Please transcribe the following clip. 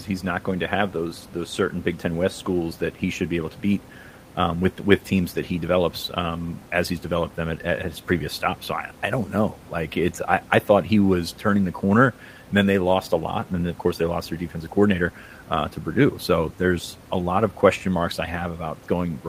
he's not going to have those those certain Big Ten West schools that he should be able to beat um, with with teams that he develops um, as he's developed them at, at his previous stop. So I, I don't know. Like it's I, I thought he was turning the corner, and then they lost a lot, and then of course they lost their defensive coordinator uh, to Purdue. So there's a lot of question marks I have about going